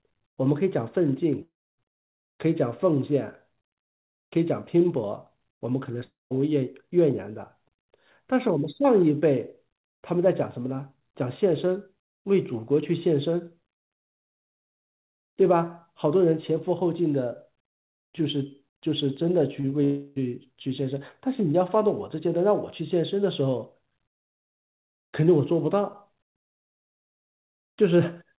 我们可以讲奋进，可以讲奉献，可以讲拼搏，我们可能无怨怨言的。但是我们上一辈，他们在讲什么呢？讲献身，为祖国去献身，对吧？好多人前赴后继的，就是就是真的去为去去献身。但是你要放到我这阶段，让我去献身的时候，肯定我做不到。就是